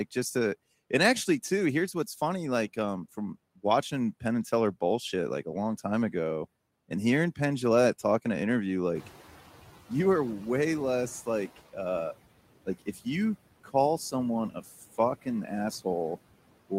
just to. and actually too. Here's what's funny, like um from watching Penn and Teller bullshit like a long time ago, and hearing Penn Jillette talking an interview like you are way less like uh like if you call someone a fucking asshole